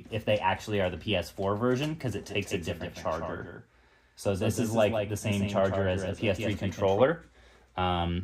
if they actually are the PS4 version because it takes a different charger. So this is like the same charger as a PS3 controller. Um,